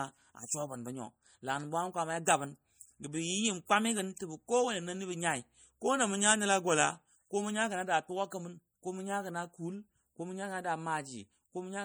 a suwa bən bə nyo, Langəng bwangən Kwaamai a gabən gə bɔ yi yim kwamigən jəbɔ kowanel mʊ nyagən na gɔla ko mʊ nyagən a da tʊwa kemən ko mʊ nyagən a kul, komʊ nyagən a da maaji, ko mʊ nyagən